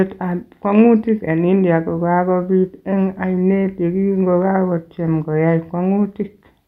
ab kwang'utik en India kokabeet en ayneet yekingokakotyem koyai kwang'utik